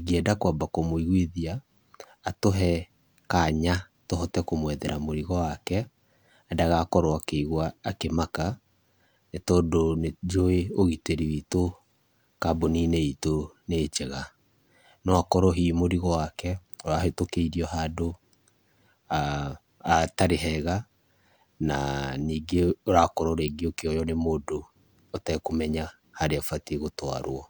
ingĩenda kwamba kũmũigwithia atuhe kanya tũhote kũmwethera mũrigo wake na ndagakorwo akĩigua akĩmaka nĩtondũ nĩnjũĩ ũgítĩri witũ kambũni-inĩ itũ nĩ njega. No akorwo hihi mũrigo wake ũrahĩtũkĩirio handũ a hatarĩ hega na ningĩ ũrakorwo ningĩ ũkĩoywo nĩ mũndũ ũtekũmenya harĩa ũbatie gũtwarwo.